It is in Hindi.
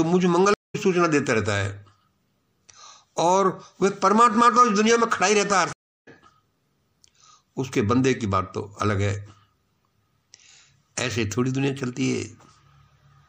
मुझे मंगल सूचना देता रहता है और वह परमात्मा तो इस दुनिया में खड़ा ही रहता हर उसके बंदे की बात तो अलग है ऐसे थोड़ी दुनिया चलती है